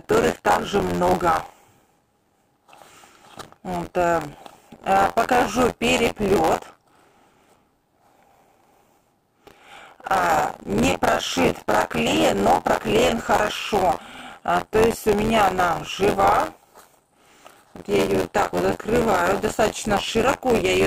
которых также много. Вот, э, э, покажу переплет. а, не прошит, проклеен, но проклеен хорошо. А, то есть у меня она жива. Вот я ее вот так вот открываю, достаточно широко я ее